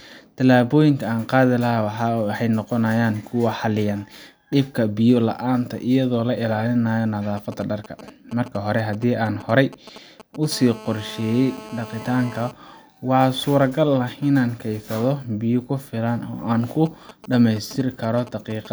tallaabooyinka aan qaadi lahaa waxay noqonayaan kuwo xallinaya dhibka biyo la’aanta iyadoo la ilaalinayo nadaafadda dharka. Marka hore, haddii aan horey u sii qorsheeyay dhaqitaanka, waxaa suuragal ah inaan keydsaday biyo ku filan oo aan ku dhammeystiri karo